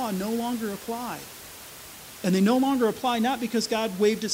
no longer apply. And they no longer apply not because God waved his